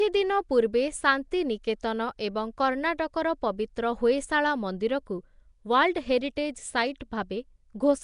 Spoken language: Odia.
କିଛିଦିନ ପୂର୍ବେ ଶାନ୍ତି ନିକେତନ ଏବଂ କର୍ଣ୍ଣାଟକର ପବିତ୍ର ହୋଏଶାଳା ମନ୍ଦିରକୁ ୱାର୍ଲଡ଼ ହେରିଟେଜ୍ ସାଇଟ୍ ଭାବେ